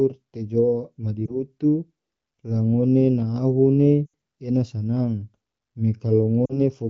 te jou madihutu la ngone na ahu ne ena sanang me kalu ngone na